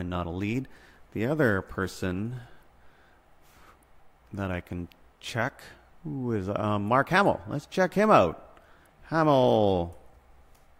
not a lead. The other person that I can check. Who is um, Mark Hamill? Let's check him out. Hamill.